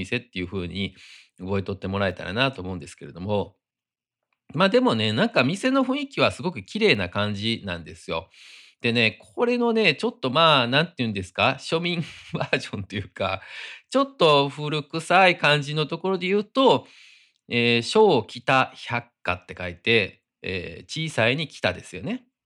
店っていう風に覚えとってもらえたらなと思うんですけれどもまあでもねなんか店の雰囲気はすごく綺麗な感じなんですよ。でねこれのねちょっとまあ何て言うんですか庶民 バージョンというかちょっと古臭い感じのところで言うとえー、小北百花って書いて、えー、小さいに北ですよね。